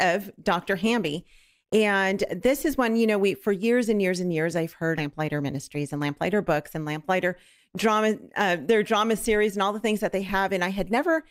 of Dr. Hamby. And this is when, you know, we, for years and years and years, I've heard Lamplighter Ministries and Lamplighter books and Lamplighter drama, uh, their drama series and all the things that they have. And I had never